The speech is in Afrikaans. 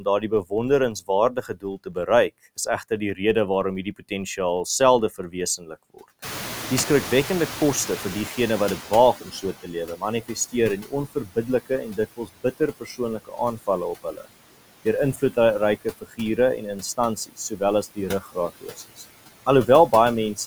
daardie bewonderenswaardige doel te bereik, is egter die rede waarom hierdie potensiaal selde verwesenlik word. Die skrikwekkende koste vir diegene wat dit waag om so te lewe, manifesteer in die onverbiddelike en dikwels bitter persoonlike aanvalle op hulle deur invloedryke figure en instansies, sowel as die ruggraatloses. Alhoewel baie mense